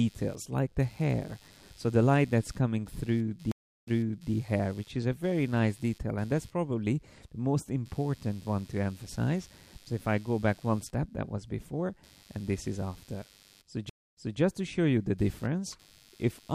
details, like the hair. So the light that's coming through the hair, which is a very nice detail, and that's probably the most important one to emphasize. So if I go back one step, that was before, and this is after. So just to show you the difference, if